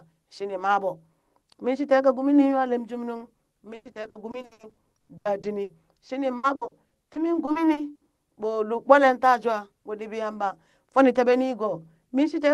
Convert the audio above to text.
shini ma ɓoo min shi tee ka gumi ni ywa lem jungnung min shi tee ka guminin dadini shinin man ɓoo, timin gumini ɓooh lub ɓoole taa jwaa ɓoo ɗiɓ yamba foni teɓee niigoo min shi teka